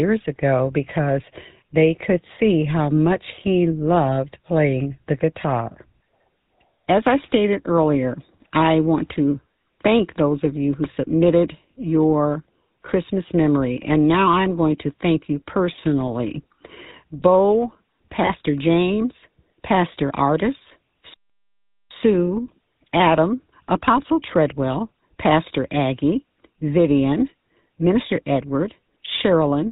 years ago because they could see how much he loved playing the guitar. As I stated earlier, I want to thank those of you who submitted your Christmas memory. And now I'm going to thank you personally. Bo, Pastor James, Pastor Artis, Sue, Adam, Apostle Treadwell, Pastor Aggie, Vivian, Minister Edward, Sherilyn,